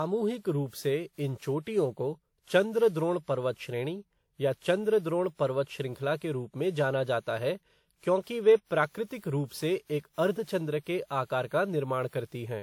सामूहिक रूप से, इन चोटियों को चंद्रद्रोण पर्वत श्रेणी या चंद्रद्रोण पर्वत श्रृंखला के रूप में जाना जाता है क्योंकि वे प्राकृतिक रूप से एक अर्धचंद्र के आकार का निर्माण करती हैं।